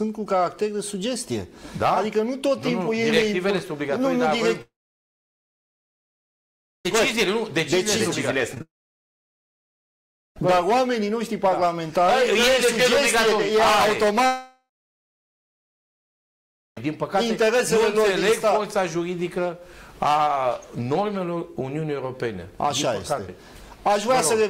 sunt cu caracter de sugestie. Da? Adică nu tot timpul nu, nu, ele... Directivele sunt obligatorii. Nu, nu, da, directive. Deciziile, nu. Deciziile, deciziile, deciziile sunt Dar oamenii noștri da. parlamentari, da. ei automat din păcate, Interesele nu înțeleg forța juridică a normelor Uniunii Europene. Așa este. Aș vrea să